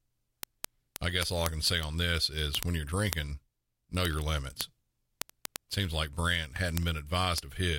I guess all I can say on this is when you're drinking, know your limits. Seems like Brant hadn't been advised of